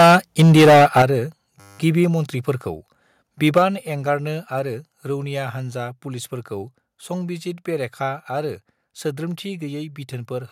इन्दिरा आरो गिबि मन्थ्रिफोरखौ बिबान एंगारनो आरो रौनिया हान्जा आरो पुलिसफोरखौ संबिजिद-बेरेखा आरो सोद्रोमथि गोयै बिथोनफोर